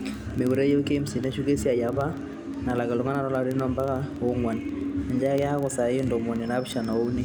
Meekure ayieu KMC neshuko esiai e apa nalak iltungana to larin ompaka oonguan, inch ake eaku saai ntomoni naapishana o uni